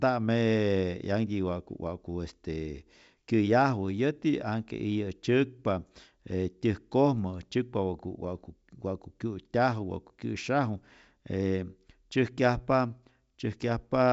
nta'm 'yantyi wa'ku wa'ku este kyäyaju, yäti anhke iyä tzyäkpa e tyäjkojmä, tzyäkpa wa'ku wa'ku wa'ku kyu'tyaju wa'ku kyä'syaje e tzyäjkyajpa tzyäjkyajp